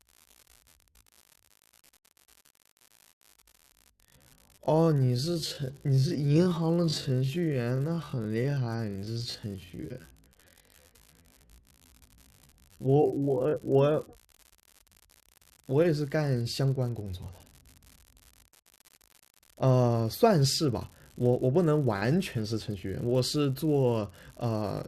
哦，你是程你是银行的程序员，那很厉害，你是程序员。我我我我也是干相关工作的，呃，算是吧。我我不能完全是程序员，我是做呃